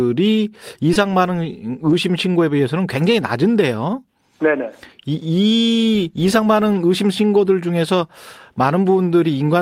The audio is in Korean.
이상 반응 의심 신고에 비해서는 굉장히 낮은데요. 네네. 이, 이 이상 반응 의심 신고들 중에서 많은 분들이